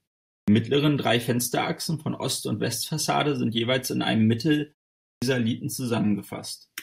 mittleren drei Fensterachsen von Ost- und Westfassade sind jeweils in einem Mittelrisaliten zusammengefasst.